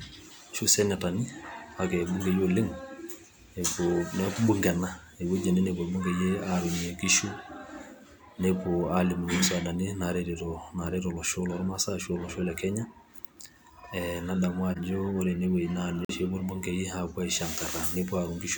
ashuu isenetani kake ilbungei oleng, epuoo neeku bunge ena ewueji ena napuo ilbungei aarunye nkishu, nepuo alimunye musaadani naretito naaret olosho lolmaasae ashu olosho le kenya ,ee nadamu ajo ore enewueji naa ninye oshi epuo ilbungei apuo aishangara, nepuo aaru nkishu